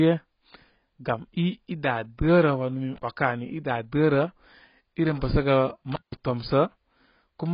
ryə. Gam i, i dá də rə. Wanu mi mi ‘wakə ani. Idá dərə i ren ɓəsəgə tomsə. Kuma